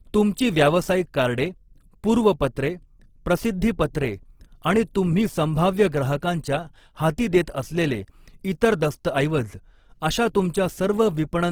तुमची व्यावसायिक कार्डे, पूर्वपत्रे, प्रसिद्धीपत्रे आणि तुम्ही संभाव्य ग्राहकांच्या हाती देत असलेले इतर दस्तऐवज अशा तुमच्या सर्व विपणन